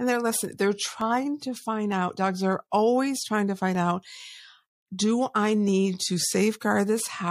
and they're listening. They're trying to find out. Dogs are always trying to find out do I need to safeguard this